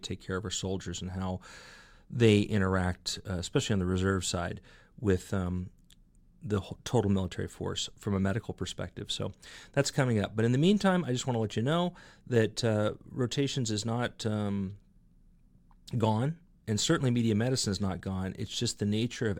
take care of our soldiers and how they interact, uh, especially on the reserve side, with um, the total military force from a medical perspective. So that's coming up. But in the meantime, I just want to let you know that uh, rotations is not um, gone, and certainly media medicine is not gone. It's just the nature of